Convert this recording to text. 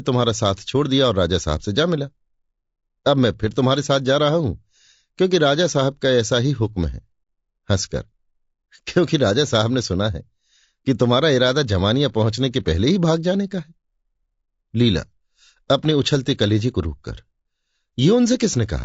तुम्हारा साथ छोड़ दिया और राजा साहब से जा मिला अब मैं फिर तुम्हारे साथ जा रहा हूं क्योंकि राजा साहब का ऐसा ही हुक्म है हंसकर क्योंकि राजा साहब ने सुना है कि तुम्हारा इरादा जमानिया पहुंचने के पहले ही भाग जाने का है लीला अपने उछलते कलेजी को रोक कर ये उनसे किसने कहा